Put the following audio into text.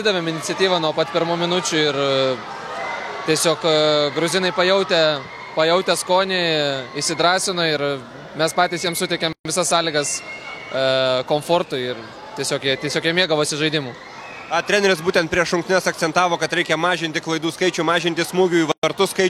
atidavėm iniciatyvą nuo pat pirmų minučių ir e, tiesiog e, gruzinai pajautė, pajautė skonį, įsidrasino ir mes patys jiems suteikėm visas sąlygas e, komfortui ir tiesiog jie, tiesiog jie mėgavosi žaidimu. A, treneris būtent prieš rungtynes akcentavo, kad reikia mažinti klaidų skaičių, mažinti smūgių į vartų skaičių,